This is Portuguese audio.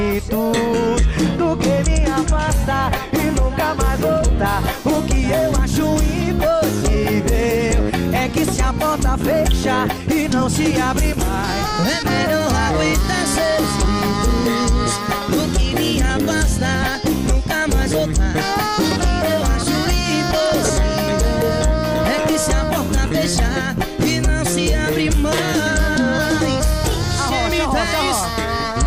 do que me afastar e nunca mais voltar. O que eu acho impossível é que se a porta fechar e não se abre mais, é melhor aguentar seus gritos.